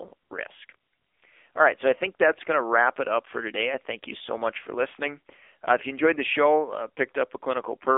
risk. All right, so I think that's going to wrap it up for today. I thank you so much for listening. Uh, if you enjoyed the show, uh, picked up a clinical pearl